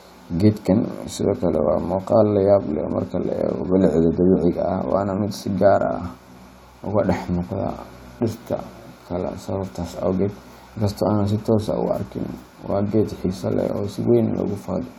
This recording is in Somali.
Geedkan sidoo kale waa muuqaal la yaab leh marka laga eego bilicda dabiiciga ah, waana mid si gaar ah uga dhex muuqda dhirta kale sababtaas awgeed. Inkastoo aanan si toos ah u arkin, waa geed xiiso leh oo si weyn loogu